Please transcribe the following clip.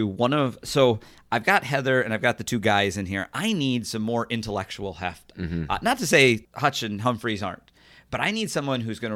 one of so I've got Heather and I've got the two guys in here. I need some more intellectual heft. Mm-hmm. Uh, not to say Hutch and Humphreys aren't, but I need someone who's going to